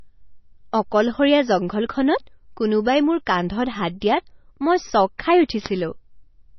অকলশৰীয়া জংঘলখনত কোনোবাই মোৰ কান্ধত হাত দিয়াত মই চঁক খাই উঠিছিলোঁ।